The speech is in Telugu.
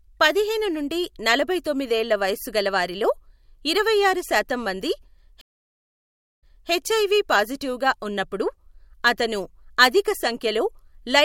పదిహేను నుండి నలభైతొమ్మిది ఏళ్ల వయస్సు గల వారిలో ఇరవైఆరు శాతం మంది హెచ్ఐవి పాజిటివ్గా ఉన్నప్పుడు, అతను అధిక సంఖ్యలో